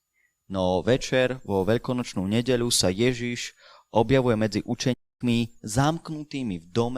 No večer vo veľkonočnú nedeľu sa Ježiš objavuje medzi učeníkmi zamknutými v dome,